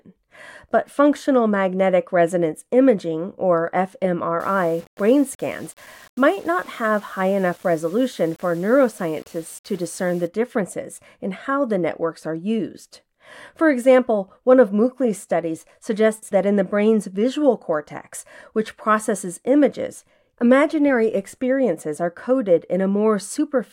but functional magnetic resonance imaging, or fMRI, brain scans might not have high enough resolution for neuroscientists to discern the differences in how the networks are used. For example, one of Muckli's studies suggests that in the brain's visual cortex, which processes images, imaginary experiences are coded in a more superficial